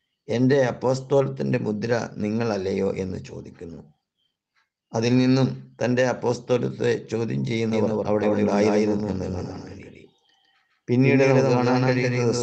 എൻ്റെ അപ്പോസ്തോലത്തിൻ്റെ മുദ്ര നിങ്ങളല്ലയോ എന്ന് ചോദിക്കുന്നു അതിൽ നിന്നും തൻ്റെ അപ്പോസ്തോലത്തെ ചോദ്യം ചെയ്യുന്നവർ അവിടെ ഉണ്ടായിരുന്നു എന്ന് കാണാൻ കഴിയും പിന്നീട് നമുക്ക് കാണാൻ കഴിയുന്നത്